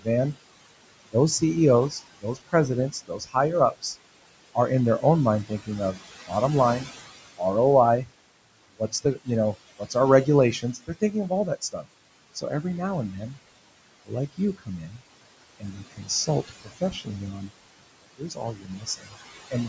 Van, those CEOs, those presidents, those higher ups are in their own mind thinking of bottom line, ROI, what's the, you know, what's our regulations? They're thinking of all that stuff. So every now and then, people like you come in and they consult professionally on here's all you're missing and the